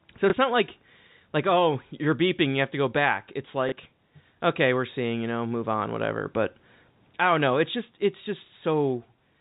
So it's not like, like, oh, you're beeping. You have to go back. It's like, okay, we're seeing. You know, move on, whatever. But I don't know. It's just, it's just so.